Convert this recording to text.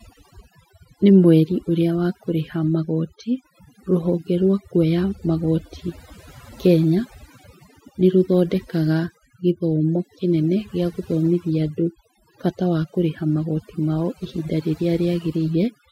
Nĩ mweri ũria wa kũrĩha magoti, rũhonge rwa kuoya magoti Kenya, nĩ rũthondekaga gĩthomo kĩnene gĩa gũthomithia andũ bata wa kũrĩha magoti mao ihinda rĩrĩa rĩagĩrĩire,